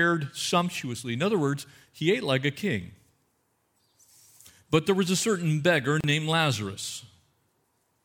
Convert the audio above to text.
fared sumptuously. In other words, he ate like a king. But there was a certain beggar named Lazarus,